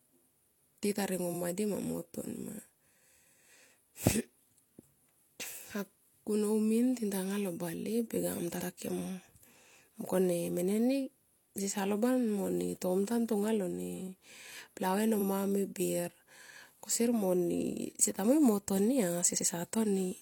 tita ringomadi ma mo toni ma. a kunnou min tintanga lo bale pe ga mungtua kem mungkone mene ni sesa ne loban mo ne tontan to nga lon ne plave no manga me bir. Kusier mone kuseta mui mo toni a, sesa toni